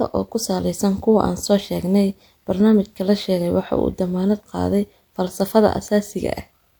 oo ku saleysan kuwa aan soo sheegnay, barnaamijka la sheegay waxa uu u dammaanad qaaday falsafada aasaasiga ah.